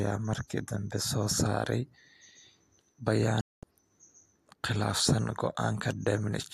ayaa markii dambe soo saaray bayaan " khilaafsan go'aanka Domenech".